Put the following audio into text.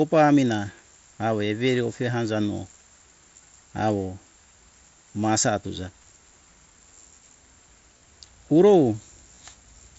pamina awo evei ofe anjamo awo masa tuja urow